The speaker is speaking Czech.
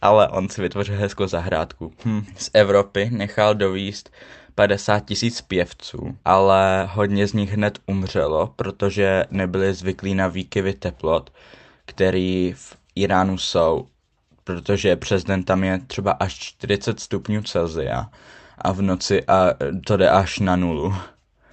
ale on si vytvořil hezkou zahrádku. Hm. Z Evropy nechal dovíst 50 tisíc pěvců, ale hodně z nich hned umřelo, protože nebyli zvyklí na výkyvy teplot, který v Iránu jsou, protože přes den tam je třeba až 40 stupňů Celsia a v noci a to jde až na nulu.